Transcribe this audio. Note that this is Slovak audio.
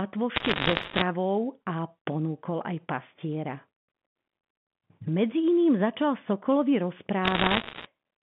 batvoštek so stravou a ponúkol aj pastiera. Medzi iným začal Sokolovi rozprávať,